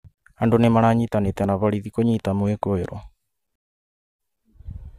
Andũ nĩ maranyitanĩite na borithi kũnyita mũĩkũĩrwo